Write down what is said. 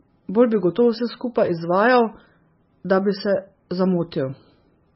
Bolj bi gotovo vse skupaj izvajal, da bi se zamotil.